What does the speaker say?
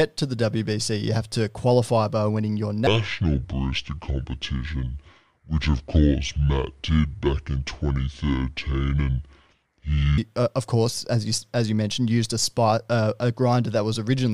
to the WBC, you have to qualify by winning your national barista competition, which of course Matt did back in 2013, and he uh, of course, as you as you mentioned, used a spy, uh, a grinder that was originally